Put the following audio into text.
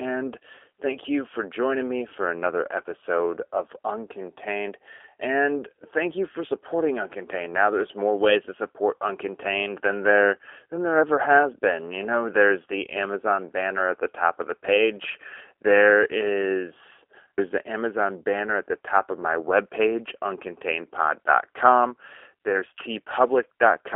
and thank you for joining me for another episode of Uncontained. And thank you for supporting Uncontained. Now there's more ways to support Uncontained than there than there ever has been. You know, there's the Amazon banner at the top of the page. There is there's the Amazon banner at the top of my webpage, uncontainedpod.com. There's teepublic.com